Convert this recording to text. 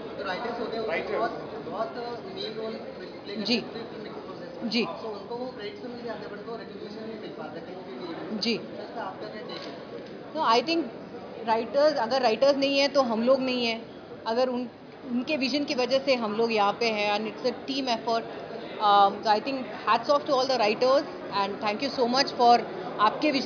बहुत राइटर्स होते हैं बहुत बहुत मेन रोल जी जी तो उनको वो मिल बट वो रिकग्निशन नहीं मिल पाता जी आई थिंक राइटर्स अगर राइटर्स नहीं है तो हम लोग नहीं हैं अगर उन उनके विजन की वजह से हम लोग यहाँ पे हैं and it's a team effort I think hats off to all the writers and thank you so much for आपके विजन